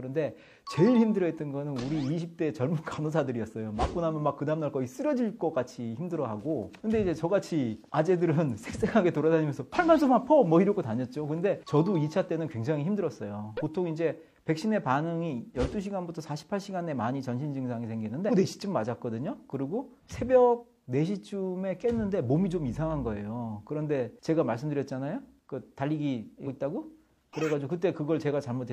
그런데 제일 힘들어했던 거는 우리 20대 젊은 간호사들이었어요 맞고 나면 막 그 다음날 거의 쓰러질 것 같이 힘들어하고 근데 이제 저같이 아재들은 색색하게 돌아다니면서 팔만 좀 아파 뭐 이러고 다녔죠 근데 저도 2차 때는 굉장히 힘들었어요 보통 이제 백신의 반응이 12시간부터 48시간 내에 많이 전신 증상이 생기는데 4시쯤 맞았거든요. 그리고 새벽 4시쯤에 깼는데 몸이 좀 이상한 거예요. 그런데 제가 말씀드렸잖아요. 그 달리기 있다고? 그래가지고 그때 그걸 제가 잘못했죠.